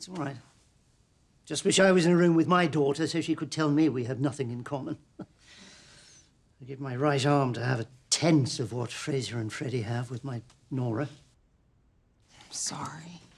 all right. Just wish I was in a room with my daughter so she could tell me we have nothing in common. I would give my right arm to have a tenth of what Frasier and Freddie have with my Nora sorry.